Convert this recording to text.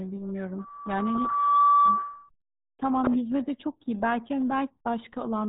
bilmiyorum. Yani hani Tamam yüzme de çok iyi. Belki hani belki başka alanda